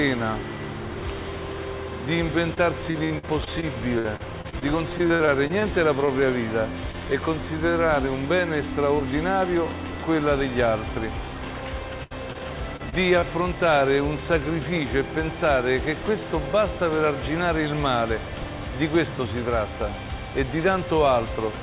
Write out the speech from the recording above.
pena, di inventarsi l'impossibile, di considerare niente la propria vita e considerare un bene straordinario quella degli altri, di affrontare un sacrificio e pensare che questo basta per arginare il male, di questo si tratta e di tanto altro,